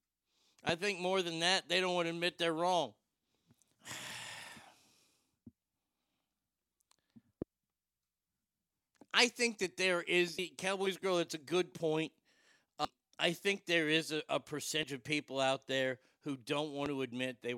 I think more than that, they don't want to admit they're wrong. I think that there is Cowboys girl. It's a good point. I think there is a, a percentage of people out there who don't want to admit they